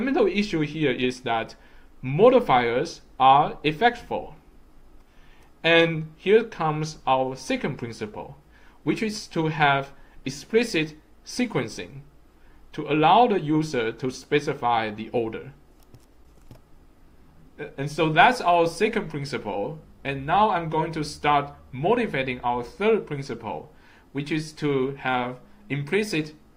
issue here is that modifiers are effectful. And here comes our second principle, which is to have explicit sequencing to allow the user to specify the order. And so that's our second principle. And now I'm going to start motivating our third principle, which is to have implicit